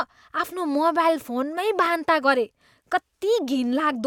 आफ्नो मोबाइल फोनमै बान्ता गरे। कत्ति घिनलाग्दो!